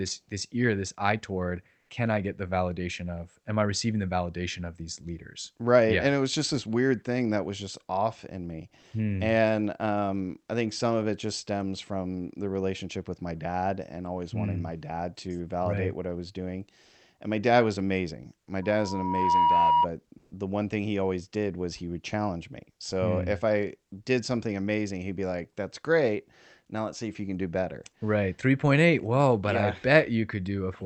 this this ear, this eye toward can I get the validation of? Am I receiving the validation of these leaders? Right. Yeah. And it was just this weird thing that was just off in me. Hmm. And um, I think some of it just stems from the relationship with my dad and always hmm. wanting my dad to validate right. what I was doing. And my dad was amazing. My dad is an amazing dad, but the one thing he always did was he would challenge me. So hmm. if I did something amazing, he'd be like, that's great now let's see if you can do better. Right. 3.8. Whoa, but yeah. I bet you could do a